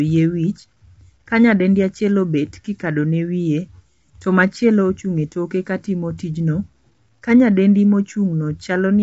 yie wich, ka nyadendi achiel obet ka ikado ne wiye to machielo ochung' e toke ka timo tijno. Ka nyadendi mochung'no chalo ni